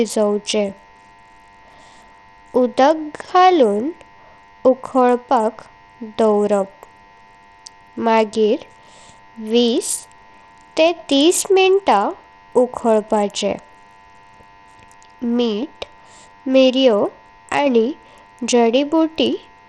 शिजवचें। उडाक घालून उखळपाक दावारप मगीर वीस ते तीस मिन्टां उखळपाचे। मिट, मिर्यो, आनी जडिबुटीं